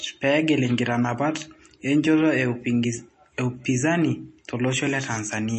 pegil nkitanapat enchoto e Upinzani tolosho le Tanzania?